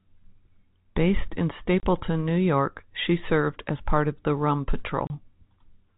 Based in Stapleton, New York, she served as part of the Rum Patrol.